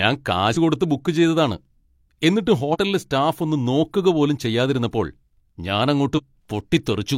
ഞാൻ കാശ് കൊടുത്ത് ബുക്ക് ചെയ്തതാണ്, എന്നിട്ടും ഹോട്ടലിലെ സ്റ്റാഫ് ഒന്ന് നോക്കുക പോലും ചെയ്യാതിരുന്നപ്പോൾ ഞാൻ അങ്ങോട്ട് പൊട്ടിത്തെറിച്ചു.